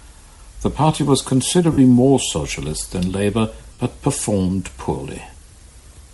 The party was considerably more socialist than Labour, but performed poorly.